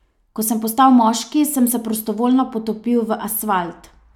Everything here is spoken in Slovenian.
Ko sem postal moški, sem se prostovoljno potopil v asfalt.